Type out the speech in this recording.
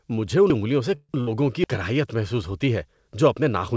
مجھے ان لوگوں کی انگلیوں سے کراہیت محسوس ہوتی ہے جو اپنے ناخن